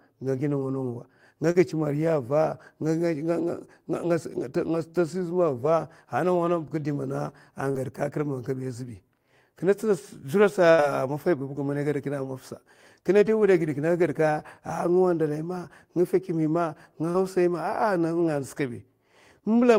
nga gi nawa nawa nga gèchè mari ava nga si zuma ava ko ndawa ndawa ba dè mana agèa kurmam ga baɓa sata azɓi, kinè tsina zura sa maffahi babbaga man yè gaèa kinè a dayi mafa sa kinè da gaèa a kinè gaèa ka a nga wandalahi ma, fèkimhi ma, hausa'hi ma,